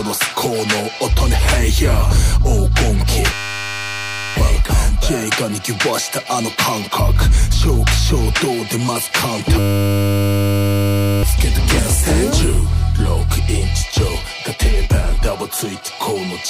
戻すこの音に Hey y 黄金期 back J が握らしたあの感覚正気衝動でまずカウンターつけて厳選中6インチ上が定番ダボついてこの